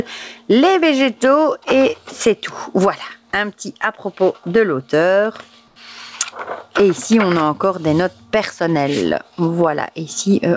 les végétaux et c'est tout. Voilà, un petit à propos de l'auteur. Et ici, on a encore des notes personnelles. Voilà, ici, euh,